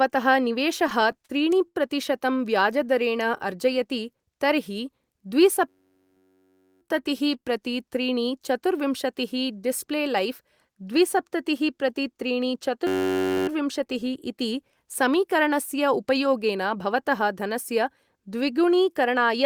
भवतः निवेशः त्रीणि प्रतिशतं व्याजदरेण अर्जयति, तर्हि द्विसप्ततिःप्रतित्रीणिचतुर्विंशतिः डिस्प्लेलैफ् द्विसप्ततिःप्रतित्रीणिचतुर्विंशतिः इति समीकरणस्य उपयोगेन भवतः धनस्य द्विगुणीकरणाय